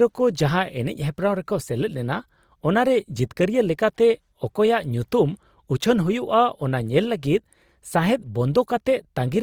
ᱠᱚ ᱡᱟᱦᱟᱸ ᱮᱱᱮᱡ ᱦᱮᱯᱨᱟᱣ ᱨᱮᱠᱚ ᱥᱮᱞᱮᱫ ᱞᱮᱱᱟ ᱚᱱᱟᱨᱮ ᱡᱤᱛᱠᱟᱹᱨᱤᱭᱟᱹ ᱞᱮᱠᱟᱛᱮ ᱚᱠᱚᱭᱟᱜ ᱧᱩᱛᱩᱢ ᱩᱪᱷᱟᱹᱱ ᱦᱩᱭᱩᱜᱼᱟ ᱚᱱᱟ ᱧᱮᱞ ᱞᱟᱹᱜᱤᱫ ᱥᱟᱦᱮᱫ ᱵᱚᱱᱫᱚ ᱠᱟᱛᱮ ᱛᱟᱺᱜᱤᱨᱮ